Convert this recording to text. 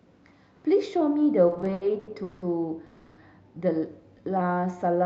please show me the way to De La Salle